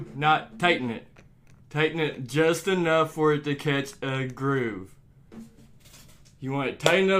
not tighten it. Tighten it just enough for it to catch a groove. You want it tight enough